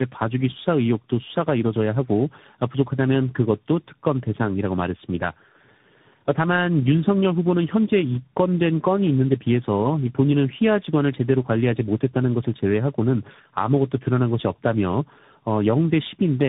봐주기 수사 의혹도 수사가 이뤄져야 하고 어, 부족하다면 그것도 특검 대상이라고 말했습니다. 어, 다만 윤석열 후보는 현재 입건된 건이 있는데 비해서 본인은 휘하 직원을 제대로 관리하지 못했다는 것을 제외하고는 아무것도 드러난 것이 없다며 어 0대 10인데